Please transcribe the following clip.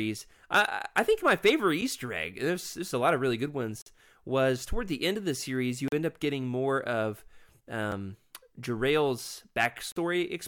I I think my favorite Easter egg. There's there's a lot of really good ones. Was toward the end of the series, you end up getting more of. Um, backstory